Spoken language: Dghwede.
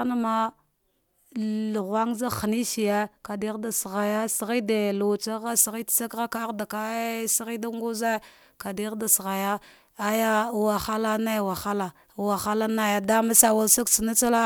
gheghesama nghumg zah haneshuje, kadah de saghaya kadigh da saghaya saghada saghe ah saghe da nguze vadeh da saghe sa ayya wahala naiwahala wahalanai ah sanuel sagtsa natse